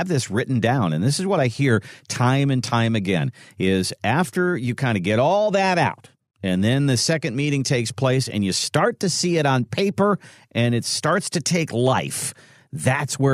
this written down. And this is what I hear time and time again is after you kind of get all that out, and then the second meeting takes place, and you start to see it on paper, and it starts to take life. That's where